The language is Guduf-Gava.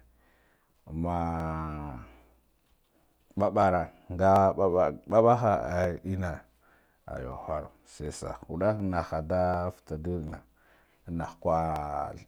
amma ɓaɓara nga ɓaɓa ɓaɓaha ina ayo whoro se suhaho udah naha da futado na nahkwa